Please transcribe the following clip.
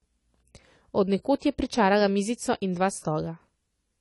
Od nekod je pričarala mizico in dva stola.